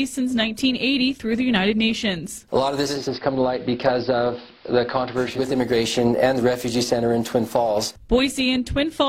since 1980 through the United Nations. A lot of this has come to light because of the controversies with immigration and the Refugee Center in Twin Falls. Boise and Twin Falls